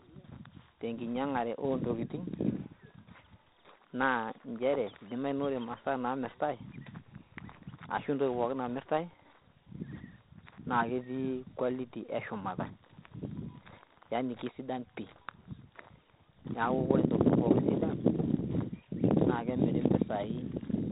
tenkinyiang'are ontokiting naa nchere idimai naa ore imasaa namirtae ashu entoki pookin namirtae naa ketii quality eshumata yani kisidan pii niaku kore intokiting pookin sidan naa kemiri impisai